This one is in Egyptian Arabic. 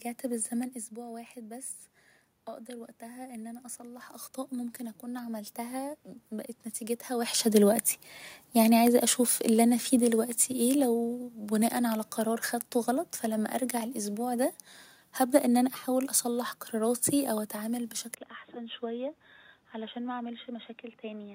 رجعت بالزمن اسبوع واحد بس اقدر وقتها ان أنا اصلح اخطاء ممكن أكون عملتها بقت نتيجتها وحشة دلوقتي يعني عايزة أشوف اللي أنا فيه دلوقتي ايه لو بناءا على قرار خدته غلط ف لما ارجع الأسبوع ده هبدأ إن أنا أحاول اصلح قراراتي او أتعامل بشكل احسن شوية عشان معملش مشاكل تاني